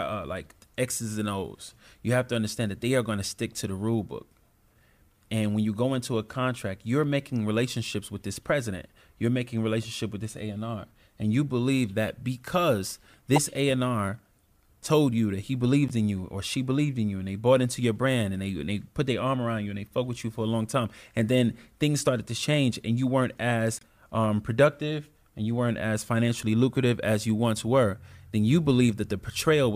uh, like X's and O's. You have to understand that they are going to stick to the rule book. And when you go into a contract, you're making relationships with this president. You're making relationship with this A and R, and you believe that because this A and R told you that he believed in you or she believed in you and they bought into your brand and they and they put their arm around you and they fuck with you for a long time and then things started to change and you weren't as um, productive and you weren't as financially lucrative as you once were then you believe that the portrayal